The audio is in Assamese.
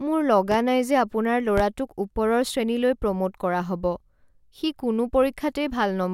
মোৰ লগা নাই যে আপোনাৰ ল'ৰাটোক ওপৰৰ শ্ৰেণীলৈ প্ৰ'ম'ট কৰা হ'ব। সি কোনো পৰীক্ষাতেই ভাল